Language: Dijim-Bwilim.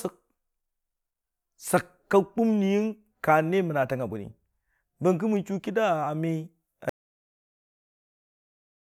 səki sək ka kumniyəng ka nii mənnatangnga bwirir, bəng ba mən chuu ki da a me a kʊmni